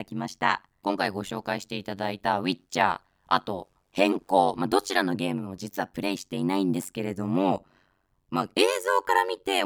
きました今回ご紹介していただいた「ウィッチャー」あと「変更」まあ、どちらのゲームも実はプレイしていないんですけれども、まあ、映像から見て